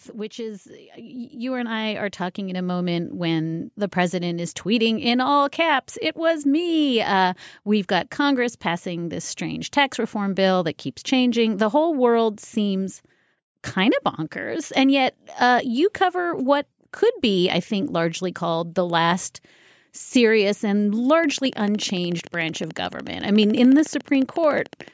which is you and I are talking in a moment when the president is tweeting in all caps. It was me. Uh, we've got Congress passing this strange tax reform bill that keeps changing. The whole world seems kind of bonkers, and yet uh, you cover what could be, I think, largely called the last serious and largely unchanged branch of government. I mean, in the Supreme Court,